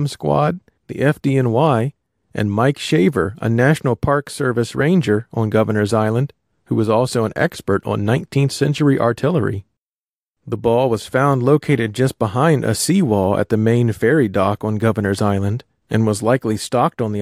squad the FDNY, and Mike Shaver, a National Park Service ranger on Governor's Island, who was also an expert on 19th century artillery. The ball was found located just behind a seawall at the main ferry dock on Governor's Island and was likely stocked on the